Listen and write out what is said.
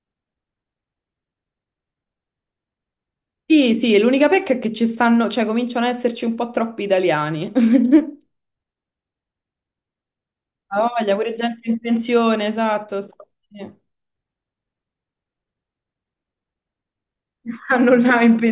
Sì, sì, l'unica pecca è che ci stanno, cioè cominciano ad esserci un po' troppi italiani. Ah, voglia, pure gente in pensione, esatto. sta- sì. Hanno là in